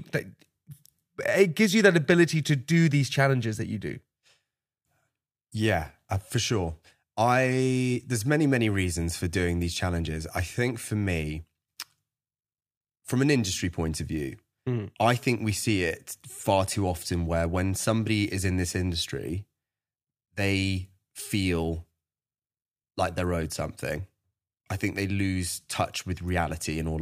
that it gives you that ability to do these challenges that you do yeah uh, for sure i there's many many reasons for doing these challenges i think for me from an industry point of view Mm. I think we see it far too often where when somebody is in this industry, they feel like they're owed something. I think they lose touch with reality, in all